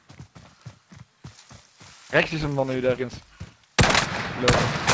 Rechts is hem dan nu ergens. Lopen.